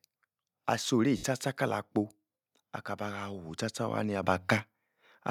asoreiyi tcha-tcha kala-kpo akaba hafu tcha-tcha wah niaba kah,